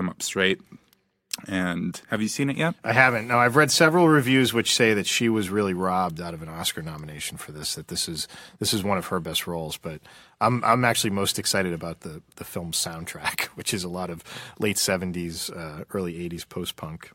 him up straight. And have you seen it yet? I haven't. No, I've read several reviews which say that she was really robbed out of an Oscar nomination for this. That this is this is one of her best roles. But I'm I'm actually most excited about the the film soundtrack, which is a lot of late '70s, uh, early '80s post punk.